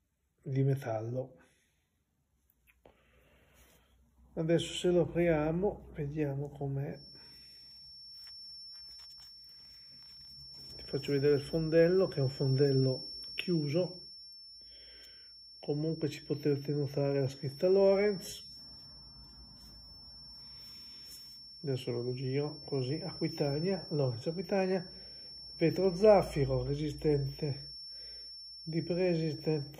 di metallo. Adesso se lo apriamo, vediamo com'è. Ti faccio vedere il fondello, che è un fondello chiuso comunque ci potete notare la scritta Lorenz adesso lo giro così Aquitania Lorenz Aquitania vetro zaffiro resistente deep resistant